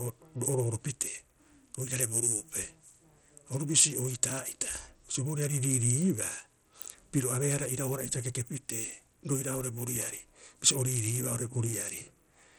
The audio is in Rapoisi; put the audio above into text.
orooro pitee oirare bo ruupe. Oru bisi oitaa'ita, bisio bo riari riiriibaa piro abeehara irau- hara'ita kekepitee roira'oo oo'ore bo roiari, bisio o riiriiiba oo'ore bo riari.